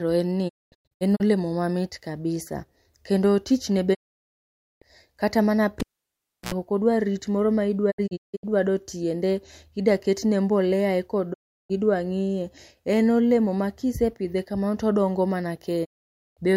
e ni en olemo mamit kabisa kendo tich ne kata mana ok odwar rit moro ma idwa rite idwa do tiende idwa ketne mbolea eka ,idwa ng'iye. En olemo ma kisepidhe kamano to odongo mana kende, be